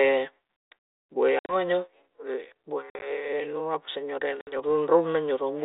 bue' anua injo', bue' nu' apa isse injo arengna injo' do,